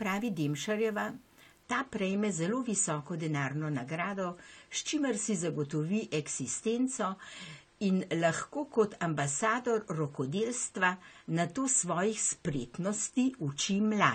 pravi Demšarjeva, ta prejme zelo visoko denarno nagrado, s čimer si zagotovi eksistenco in lahko kot ambasador rokodelstva nato svojih spretnosti uči mlade.